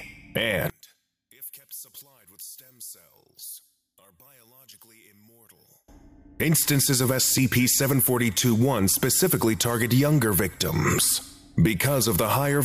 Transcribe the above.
and, if kept supplied with stem cells, are biologically immortal. Instances of SCP 742 1 specifically target younger victims because of the higher